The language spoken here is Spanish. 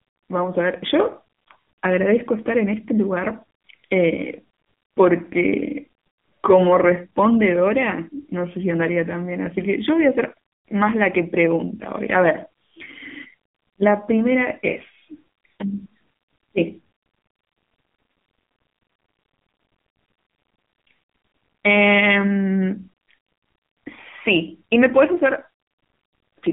vamos a ver. Yo agradezco estar en este lugar eh, porque como respondedora, no sé si andaría tan bien, así que yo voy a ser más la que pregunta hoy. A ver, la primera es... Sí. Em, sí, y me puedes hacer, si